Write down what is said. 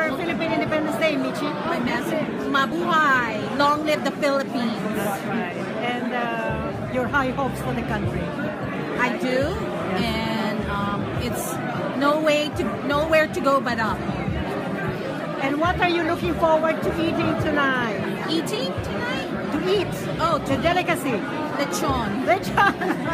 Philippine Independence Day, Michi? My message? Mabuhay! Long live the Philippines! That's right. And uh, your high hopes for the country. I do, yes. and um, it's no way to nowhere to go but up. And what are you looking forward to eating tonight? Eating tonight? To eat. Oh, to delicacy. Lechon. Lechon.